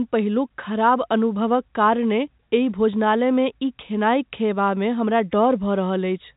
पहिलुक खराब अनुभवक कारणे एहि भोजनालयमे ई खेनाइ खयबामे हमरा डर भऽ रहल अछि।